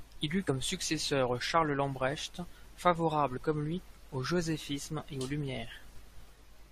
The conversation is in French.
Il eut comme successeur Charles Lambrechts favorable comme lui au joséphisme et aux Lumières.